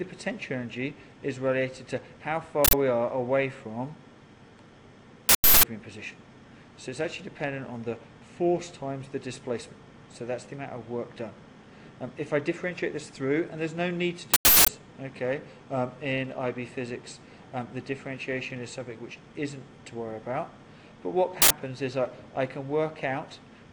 the potential energy is related to how far we are away from the equilibrium position. So it's actually dependent on the force times the displacement. So that's the amount of work done. Um, if I differentiate this through, and there's no need to do this, okay, um, in IB physics, um, the differentiation is something which isn't to worry about. But what happens is I, I can work out